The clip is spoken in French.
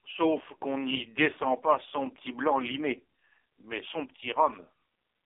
Sauf qu’on n’y descend pas son petit blanc limé, mais son petit rhum.